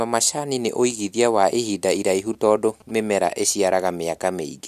macani nĩ uigithia wa ihinda rĩraihu tondũ mĩmera ĩciaraga mĩaka mĩingĩ